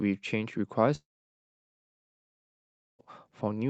with change requires for new